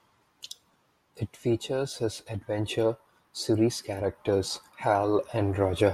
It features his "Adventure" series characters, Hal and Roger